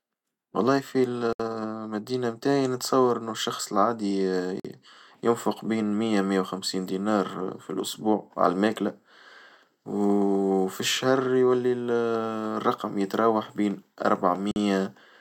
والله في المدينة متاعي نتصور إنو الشخص العادي ينفق بين مية مية وخمسين دينار في الأسبوع على الماكلة وفي الشهر يولي الرقم يتراوح بين أربعمية